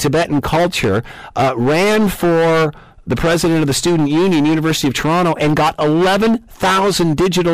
Tibetan culture, uh, ran for the president of the student union, University of Toronto, and got 11,000 digital